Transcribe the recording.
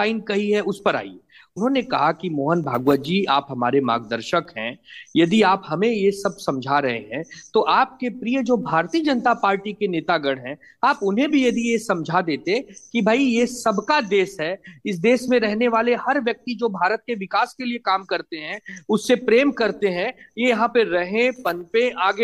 line कही है उस पर आइए उन्होंने कहा कि मोहन भागवत जी आप हमारे मार्गदर्शक हैं यदि आप हमें ये सब समझा रहे हैं तो आपके प्रिय जो भारतीय जनता पार्टी के नेतागण हैं आप उन्हें भी यदि ये समझा देते कि भाई ये सबका देश है इस देश में रहने वाले हर व्यक्ति जो भारत के विकास के लिए काम करते हैं उससे प्रेम करते हैं ये यहाँ पे रहें पनपे आगे